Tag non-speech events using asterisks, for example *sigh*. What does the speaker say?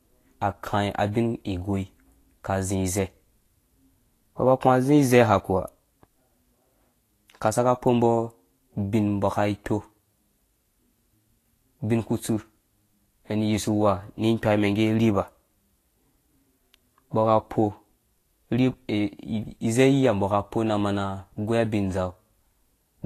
akaĩ abin igoi ka zi izɛ mbɔ ba kuzi izɛ ha kowa ka saka kpɔ mbɔ ubin mbɔ kai kpo ubin kutsu mɛn yisu wuhani kpai mɛngge viba mbɔ ka *hesitation* ize yiha mbɔ ka kpɔ nama boi abin dzau